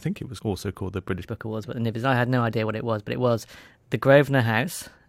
think it was also called the British Book Awards, but the Nibbies. I had no idea what it was, but it was the Grosvenor House